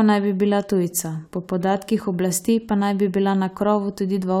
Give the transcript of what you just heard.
naj bi bila tujca, po podatkih oblasti pa naj bi bila na krovu tudi dva